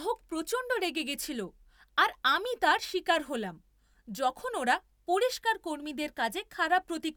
প্রচণ্ড রেগে গেছিল আর আমি তার শিকার হলাম যখন ওরা পরিষ্কার কর্মীদের কাজে খারাপ প্রতিক্রিয়া